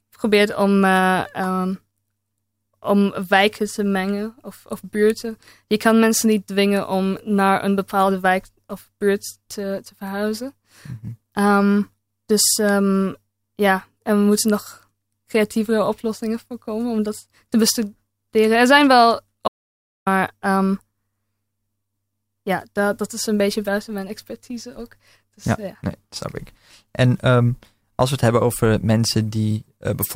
probeert om, eh, ehm, om wijken te mengen of, of buurten. Je kan mensen niet dwingen om naar een bepaalde wijk of buurt te, te verhuizen. Mhm. Ehm, dus ja, en we moeten nog creatievere oplossingen voorkomen om dat te bestuderen. Er zijn wel maar ja, dat, dat is een beetje buiten mijn expertise ook. Dus, ja, eh, ja. Nee, snap ik. En ehm, als we het hebben over mensen die eh,